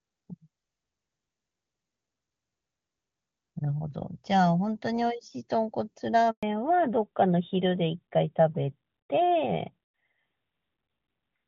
なるほど。じゃあ、本当に美味しい豚骨ラーメンは、どっかの昼で一回食べて、